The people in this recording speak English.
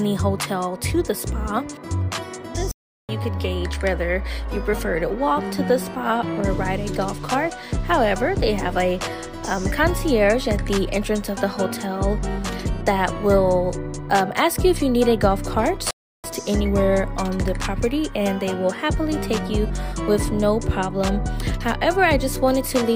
the hotel to the spa. This you could gauge whether you prefer to walk to the spa or ride a golf cart. However, they have a um, concierge at the entrance of the hotel that will um, ask you if you need a golf cart serviced anywhere on the property, and they will happily take you with no problem. However, I just wanted to leave